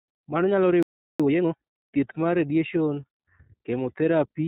Mano nyalo riwo yeng'o, thieth mar radiation, chemotherapy,